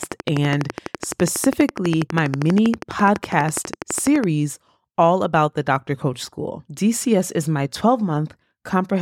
and specifically my mini podcast series all about the Dr. Coach School. DCS is my 12 month comprehensive